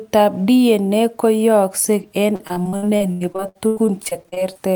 DNA koyokse en amune nebo tugun cheterter.